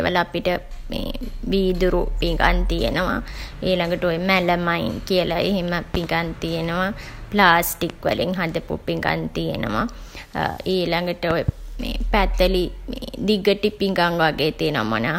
ඒවල අපිට මේ වීදුරු පිඟන් තියනවා. ඊළඟට ඔය මැලමයින් කියලා එහෙම පිඟන් තියනවා. ප්ලාස්ටික් වලින් හදපු පිඟන් තියනවා. ඊළඟට ඔය මේ පැතලි දිගටි පිඟන් වගේ තියනවා. මොනවහරි